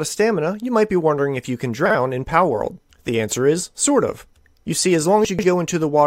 of stamina, you might be wondering if you can drown in Palworld. The answer is, sort of. You see, as long as you go into the water